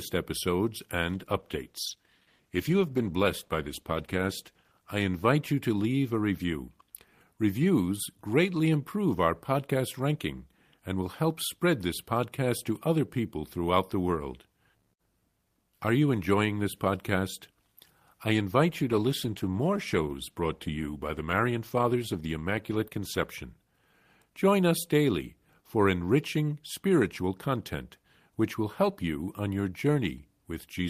episodes and updates. If you have been blessed by this podcast, I invite you to leave a review. Reviews greatly improve our podcast ranking and will help spread this podcast to other people throughout the world. Are you enjoying this podcast? I invite you to listen to more shows brought to you by the Marian Fathers of the Immaculate Conception. Join us daily for enriching spiritual content which will help you on your journey with Jesus